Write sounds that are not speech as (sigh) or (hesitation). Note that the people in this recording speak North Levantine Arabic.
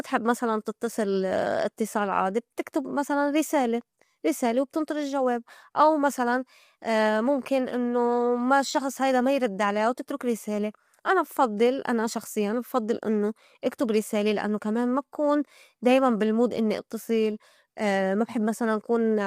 بتحب مسلاً تتّصل (hesitation) اتصال عادي بتكتُب مسلاً رسالة- رسالة وبتنطُر الجّواب، أو مسلاً مُمكن إنّو ما الشّخص هيدا ما يرد عليا وتترُك رسالة، أنا بفضّل أنا شخصيّاً بفضّل إنّو اكتب رسالة لأنّو كمان ما بكون دايماً بالمود إنّي إتّصل، (hesitation) ما بحب مسلاً كون